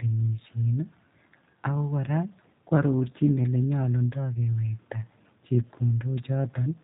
kotemishen ii ako kora kwororchin olenyolundo kewektaa chepkondo choton